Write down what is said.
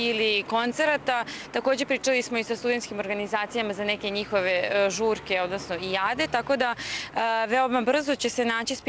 ili koncerata. Takođe pričali smo i sa studentskim organizacijama za neke njihove e, žurke, odnosno i jade, tako da e, veoma brzo će se naći